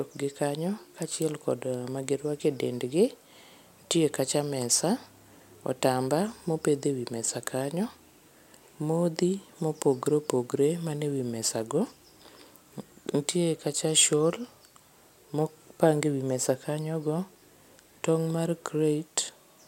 tokgi kanyo kachiel kod ma giruako e dendgi, nitie kacha mesa, otamba mopedh e mesa kanyo, modhi ma opogore opogore manie wii mesa go, nitie kacha shawl mopang ewi mesa kanyo go, tong' mar crate